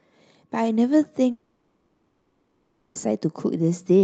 but I never think decide to cook this